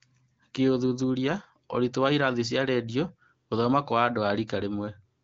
Gũĩthuthuria ũritũ wa irathi cia rendio, gũthoma kwa andũ a rika rĩmwe